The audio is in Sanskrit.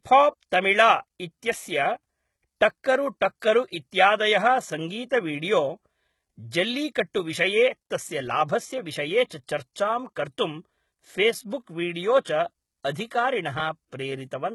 हिप्होप् तमिळा इत्यस्य टक्करु टक्करु इत्यादयः सङ्गीतवीडियो, जल्लीकट्टुविषये तस्य लाभस्य विषये च चर्चां कर्तुं फ़ेस्बुक्वीडियो च अधिकारिणः प्रेरितवन्तः।